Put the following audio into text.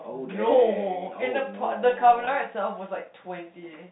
no and the pot carbonara itself was like twenty